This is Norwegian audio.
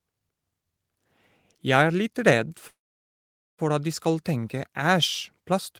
- Jeg er litt redd for at de skal tenke "æsj,